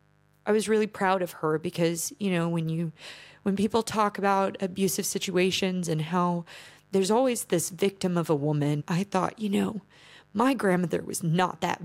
I was really proud of her because, you know, when you when people talk about abusive situations and how there's always this victim of a woman, I thought, you know, my grandmother was not that